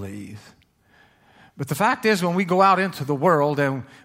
believe. But the fact is, when we go out into the world and